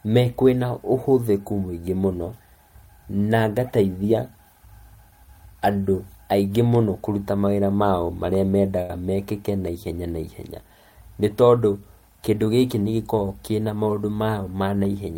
me kwĩna ũhũthĩku mũingĩ mũno na ngateithia andũ aingĩ mũno kũruta mawĩra mao marĩa mendaga mekĩke naihenya naihenya, nĩtondũ kĩndũ gĩkĩ nĩgĩkoragwo kĩna maũndũ mao ma naihenya